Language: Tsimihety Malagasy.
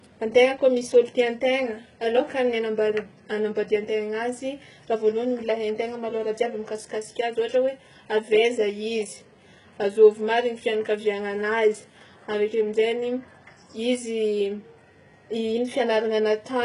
An-tena kôa misy ôlo tia an-tegna alôhaka ny anambar- anambadian-tegna azy raha voalohany mila hain-tegna malôha raha jiaby mikasikasika azy ohatra hoe avy aiza izy, azôvy marina fianakaviànanazy avy akeo amin-jainy izy i- ino fianaragna natany